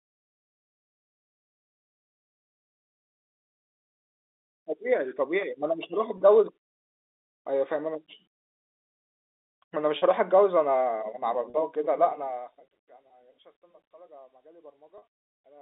طبيعي طبيعي ما أنا مش هروح أتجوز أيوة فاهم أنا ما انا مش هروح اتجوز وانا وانا على الله كده لا انا خارج انا يا باشا استنى اتخرج على مجالي برمجه انا